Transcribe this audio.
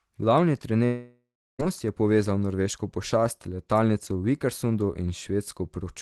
Glavni trener Janus je povezal norveško pošast, letalnico v Vikersundu, in švedsko pručko.